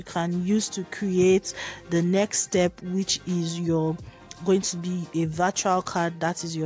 can use to create the next step which is your going to be a virtual card that is your